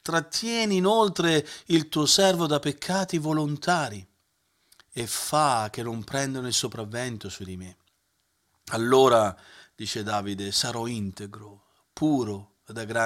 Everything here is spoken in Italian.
trattieni inoltre il tuo servo da peccati volontari e fa che non prendano il sopravvento su di me. Allora, dice Davide, sarò integro, puro da grandi